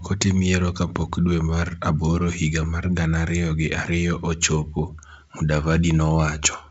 otim yiero kapok dwe mar aboro higa mar gana ariyo gi ariyo ochopo,� Mudavadi nowacho.